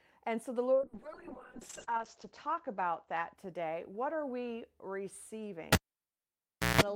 And so the Lord really wants us to talk about that today. What are we receiving? a